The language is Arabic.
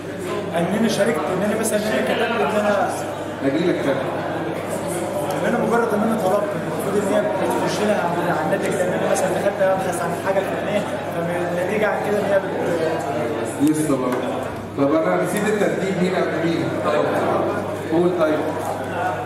ان انا شاركت ان انا مثلا كتبت ان انا هجي لك تاني انا مجرد ان انا طلبت المفروض ان هي بتخش لها على الناتج لان انا مثلا دخلت ابحث عن حاجه فنيه فالنتيجه عن كده ان هي لسه برضه طب انا نسيت الترتيب هنا قبل مين؟ طيب قول طيب